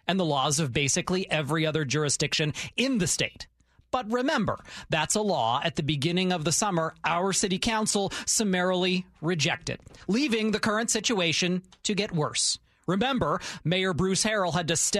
and the laws of basically every other jurisdiction in the state. But remember, that's a law at the beginning of the summer our city council summarily rejected, leaving the current situation to get worse. Remember, Mayor Bruce Harrell had to step